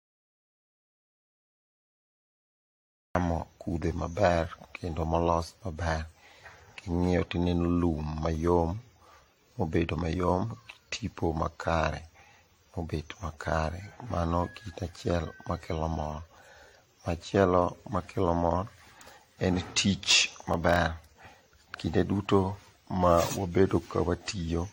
yamo kudhe maber kendo molos maber. King'iyo tineno lum mayom mobedo mayom gi tipo makare mobet makare. mano kit achiel makelo mor. Machielo makelo mor en tich maber. Kinde duto ma wabedo kawatiyo